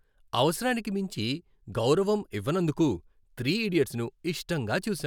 అవసరానికి మించి గౌరవం ఇవ్వనందుకు "త్రి ఇడియట్స్"ను ఇష్టంగా చూసాను.